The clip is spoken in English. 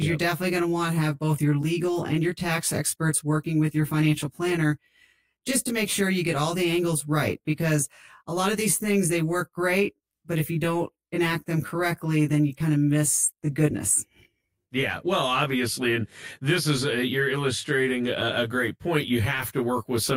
yep. you're definitely going to want to have both your legal and your tax experts working with your financial planner just to make sure you get all the angles right because a lot of these things they work great, but if you don't enact them correctly, then you kind of miss the goodness. Yeah, well, obviously, and this is a, you're illustrating a, a, great point. You have to work with somebody